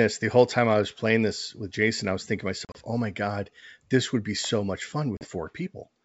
this, the whole time I was playing this with Jason, I was thinking myself, "Oh my god, this would be so much fun with four people."